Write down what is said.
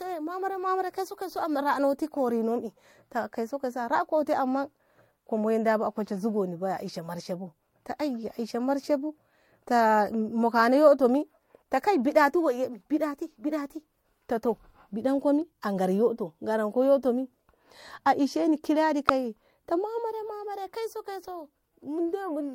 mamare mamare kaiso kaiso a ranoti korinno e ta kaiso kaiso a rakoti me amma kom ye na dabu a kolshe zugoni baya a ishe marshe bu ta moka ƙoto mi ta kai biɗati woi'e biɗati woi e biɗati biɗati ta toh biɗanko ye a ngar yoto ngaranko ƙoto a ishenni kirari ta mamare- mamare- mamare kaiso- kaiso muje